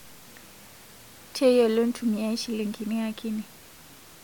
Teyiolo ntumiai shilingini akini